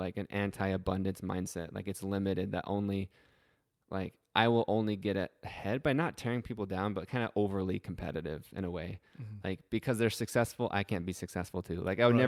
like an anti abundance mindset. Like it's limited that only like I will only get ahead by not tearing people down, but kind of overly competitive in a way. Mm-hmm. Like because they're successful, I can't be successful too. Like I would right.